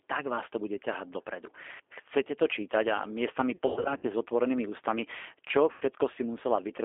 tak vás to bude ťahať dopredu. Chcete to čítať a miestami pozeráte s otvorenými ústami, čo všetko si musela